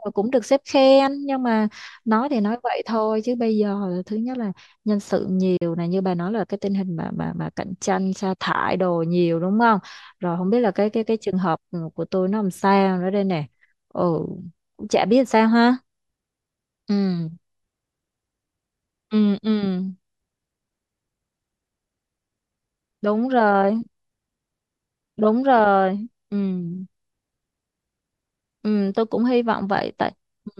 rồi cũng được sếp khen nhưng mà nói thì nói vậy thôi chứ bây giờ là thứ nhất là nhân sự nhiều này như bà nói là cái tình hình mà mà mà cạnh tranh sa thải đồ nhiều đúng không rồi không biết là cái cái cái trường hợp của tôi nó làm sao nữa đây nè ừ cũng chả biết sao ha ừ ừ ừ đúng rồi đúng rồi ừ Ừ, tôi cũng hy vọng vậy tại